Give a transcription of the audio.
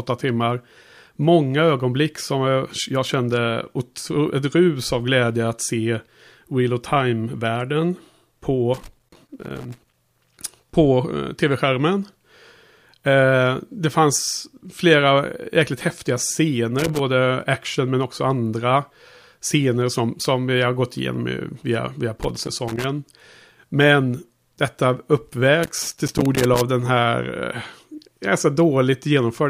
åtta timmar. Många ögonblick som jag, kände ett rus av glädje att se Wheel of Time-världen på, ehm, eh, på tv-skärmen. Eh, det fanns flera jäkligt häftiga scener, både action men också andra scener som, som vi har gått igenom via, via poddsäsongen. Men detta uppvägs till stor del av den här eh, alltså dåligt genomförda